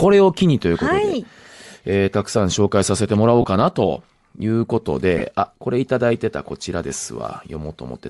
これを機にということで、はい、えー、たくさん紹介させてもらおうかなということであこれ頂いてたこちらですわ読もうと思って